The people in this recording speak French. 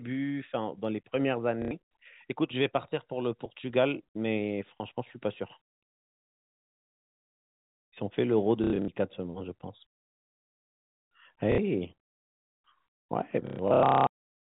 début, enfin, dans les premières années. Écoute, je vais partir pour le Portugal, mais franchement, je suis pas sûr. Ils ont fait l'Euro de 2004 seulement, je pense. Hey, ouais, ben voilà.